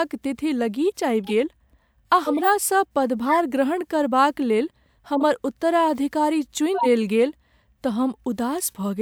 तिथि लगीच आबि गेल आ हमरासँ पदभार ग्रहण करबाक लेल हमर उत्तराधिकारीक चुनि लेल गेल तऽ हम उदास भऽ